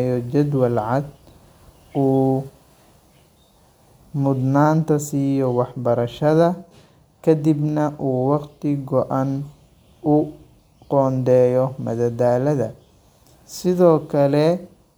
jadwal cad, uu mudnaanta siiyo waxbarashada, kadibna uu waqti go’an u qoondeeyo madadaalada. Sidoo kale,